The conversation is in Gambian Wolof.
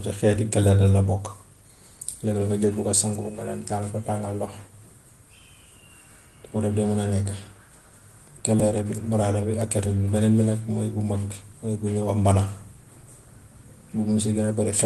si xeeti kaleere la bokk, léegi dafa jël bugga sangu, nga dem taal ko tàngal ndox boobu tam day mun a nekk. kaleere bi, baraada bi, ak ketub bi. Beneen bi nag mooy bu mag mooy bu ñuy wax mbana lu mu si gën a bari xew